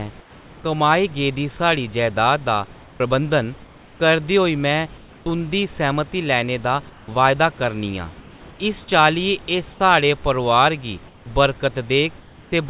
कमाई गेदी साढ़ी जैदाद दा प्रबंधन करदे होई में तुंʼदी सैह्‌‌मती लैने दा वायदा करनी आं, इस चाल्ली एह्‌‌ साढ़े परोआर गी बरकत देग ते